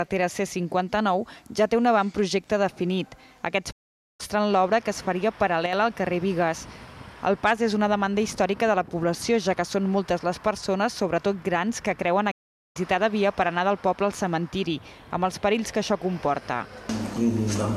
carretera C59 ja té un avantprojecte definit. Aquests mostren l'obra que es faria paral·lela al carrer Vigues. El pas és una demanda històrica de la població, ja que són moltes les persones, sobretot grans, que creuen transitada via per anar del poble al cementiri, amb els perills que això comporta. En